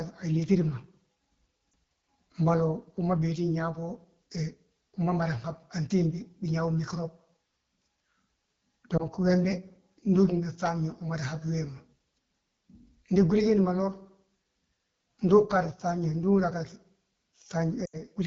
a liitidi ma, mbolo wi ma béedi nyaa bo he wi ma madan habi antimbi. Binyaawi migirob, dong wembe, ndu ugí ngi fŧafñe umada habi wee ma. Ndi gwili giindi ma lor, ndu ugaadi fŧafñe, ndu udagagi, gwili